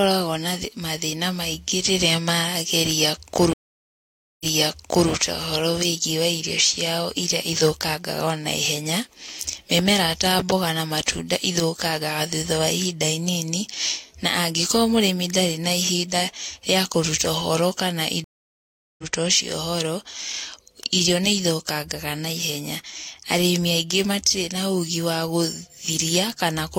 makoragwo na mathĩna maingĩ rĩrĩa maageria kũruta ũhoro wĩgiíĩwa irio cia iria ithũkangaga o naihenya. Mĩmera ta mboga na matunda ithũkaga thutha wa ihindĩ inini, na angĩkorwo mũrimi ndarĩ na ihinda rĩa kũruta ũhoro kana indo kũruta ũcio ũhoro, irio nĩ ithũkangaga naihenya. Arĩmi aingĩ matirĩ na ũgĩ wa gũthiria kana